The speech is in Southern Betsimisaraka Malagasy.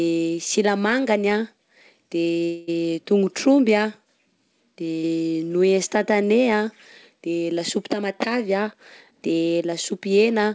silamangany a, de tongotr'omby a, de nouille instantané a, de lasopy Tamatave a, de lasopy hena a,